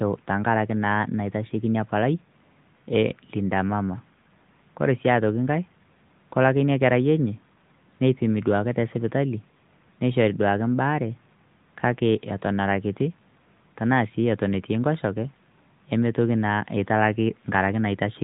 tenkarake naa naitasheiki ina palai e linda mama kore sii atoki nkae kelo ake kerai enye neipimi duo ake tesipitali neishori duake mbaare kake eton ara kiti tenaa sii eton etii nkoshoke nemetoki naa eitalaki nkarake naitasheki